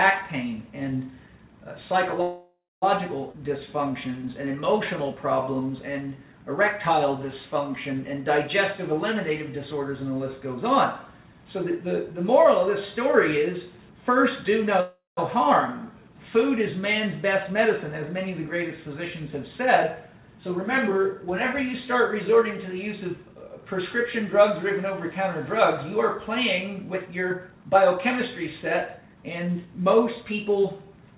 back pain and uh, psychological dysfunctions and emotional problems and erectile dysfunction and digestive eliminative disorders, and the list goes on. So, the, the, the moral of this story is first, do no harm Food is man's best medicine, as many of the greatest physicians have said. So remember, whenever you start resorting to the use of uh, prescription drugs or even over counter drugs, you are playing with your biochemistry set, and most people